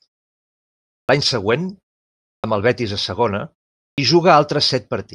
L'any següent, amb el Betis a Segona, hi juga altres set